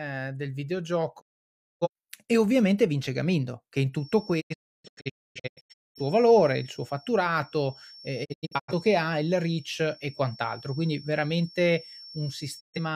eh, del videogioco e ovviamente vince Gamindo, che in tutto questo fa crescere il suo valore, il suo fatturato, eh, l'impatto che ha, il reach e quant'altro. Quindi veramente un sistema